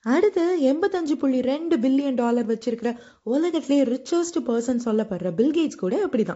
அடுத்து எண்பத்தஞ்சு புள்ளி ரெண்டு பில்லியன் டாலர் வச்சிருக்கிற உலகத்திலே ரிச்சஸ்ட் பர்சன் சொல்லப்படுற பில்கேட்ஸ் கூட அப்படிதான்